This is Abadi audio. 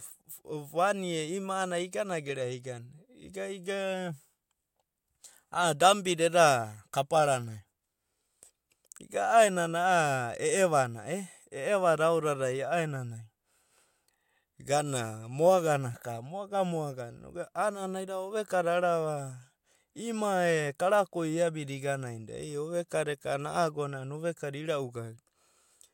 vani e ima a'anai igana gere'a igana, iga iga a'a dambi da eda kaparanai. Iga a'aenanai a'a e'eva e e'evada aodadai moagana ka moaga moagana a'ana naida ovekada arava ima e karakoi iabida igana ainida, oveka eka a'a agonai ana ovekada ira'u gaga.